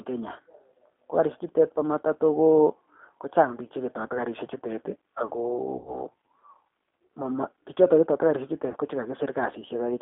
kenya ko karisiechuto po matato ko chang biik cheketote karisiechutet akoo bichoto ketote karisiechutet kochekakisir kasisiek